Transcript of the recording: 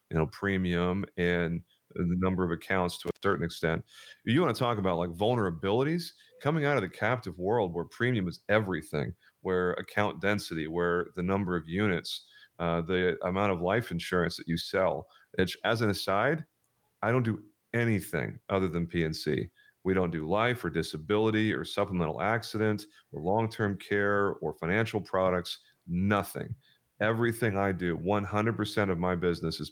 you know premium and the number of accounts to certain extent. You want to talk about like vulnerabilities coming out of the captive world where premium is everything, where account density, where the number of units, uh, the amount of life insurance that you sell. It's, as an aside, I don't do anything other than P&C. We don't do life or disability or supplemental accident or long term care or financial products, nothing. Everything I do, 100% of my business is